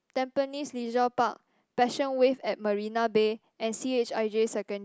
Tampines Leisure Park Passion Wave at Marina Bay and C H I J Secondary